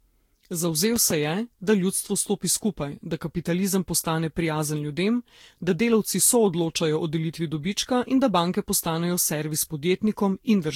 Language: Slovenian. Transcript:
Zavzel se je, da ljudstvo stopi skupaj, da kapitalizem postane prijazen ljudem, da delavci soodločajo o delitvi dobička, in da banke postanejo servis podjetnikom in